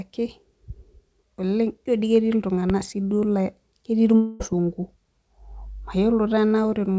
oleng ijio dii ketii iltung'anak sii duo laa ketii irmusungu mayiolo taa enaa ore